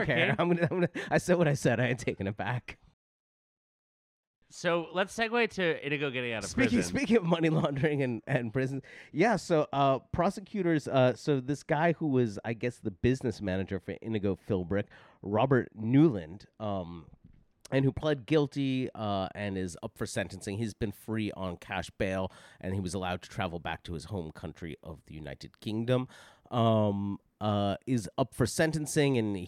don't care. I'm gonna, I'm gonna, i said what I said. I ain't taking it back. So let's segue to Inigo getting out of speaking, prison. Speaking of money laundering and, and prison, yeah. So uh, prosecutors, uh, so this guy who was, I guess, the business manager for Inigo Philbrick, Robert Newland, um, and who pled guilty uh, and is up for sentencing. He's been free on cash bail, and he was allowed to travel back to his home country of the United Kingdom. Um, uh, is up for sentencing, and